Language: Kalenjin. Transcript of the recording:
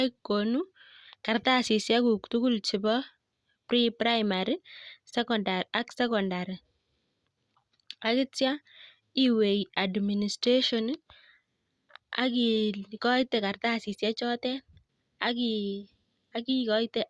kartasisiekuk tugul chebo preprimary, ak sekondari ak yeityo iwe administration akikoite kartasisiek chotet ak ikoite